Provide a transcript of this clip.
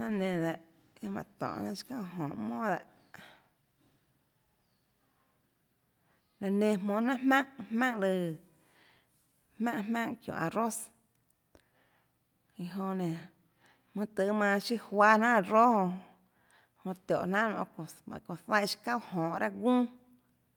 nenã dehâ mánhå tonê jnanà siâ çauà jonhå monà dehâ laã nenã jmónâ jnanhà jmaùnhà lùãjmaùnhàjmaùnhà çiónhåarroz iã jonã nénå mønâ tøhê manã siâ juáâ jnanà arroz jonã jonã tiónhå jnanhà jmánhå çounã zaiè siâ çauà jonhå raâ guunàmønâ